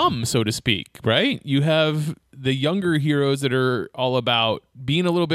come, so to speak, right? You have the younger heroes that are all about being a little bit